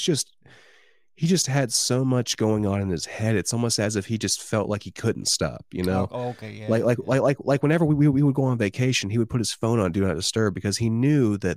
just he just had so much going on in his head it's almost as if he just felt like he couldn't stop you know oh, okay yeah, like like yeah. like like like whenever we, we would go on vacation he would put his phone on do not disturb because he knew that